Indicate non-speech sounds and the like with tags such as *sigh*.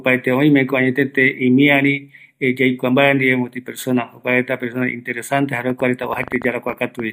oimeko añetete imiari *hesitation* yaikua mbaeva ndie, mopeti persona, jokua reta peresona interesante, jare jokua reta oajaete yarakua katuvi